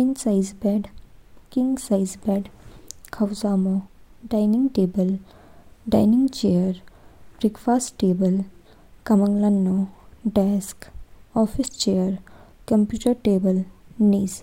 Size bed. King size bed. खाऊ जामो। Dining table. Dining chair. Breakfast table. कामंग लानो। Desk, office chair. Computer table निज।